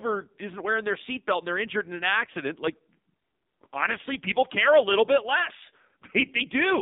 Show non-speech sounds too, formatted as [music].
driver isn't wearing their seatbelt and they're injured in an accident. Like honestly, people care a little bit less. [laughs] They, they do.